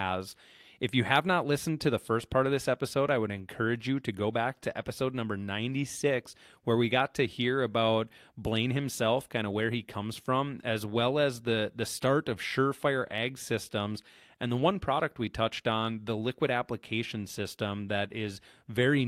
has if you have not listened to the first part of this episode, I would encourage you to go back to episode number 96, where we got to hear about Blaine himself, kind of where he comes from, as well as the, the start of Surefire Ag Systems. And the one product we touched on, the liquid application system, that is very